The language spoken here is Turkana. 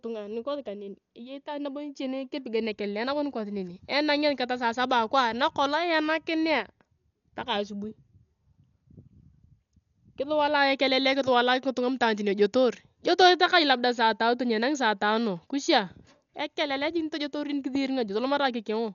ngitunga anikosi kaneni eyei itaan nabe niche nikepigan ekelele nabo nikosi neni na enangea nikata saa saba akwaar nakolong iyanakinea paka asubui kisuwala ekelele kisuwala ngitunga ma itaan tani ejotoor ijofoor takae iyong labda saa tatu ani enangi saa tano kwisha ekelele jik nikitojotoori nikisiiri ngaju, tolomarae akikengo.